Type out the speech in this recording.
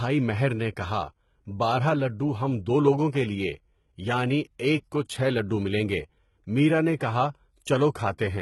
بھائی مہر نے کہا، بارہ لڈو ہم دو لوگوں کے لئے، یعنی ایک کو چھ لڈو ملیں گے۔ میرا نے کہا، چلو کھاتے ہیں!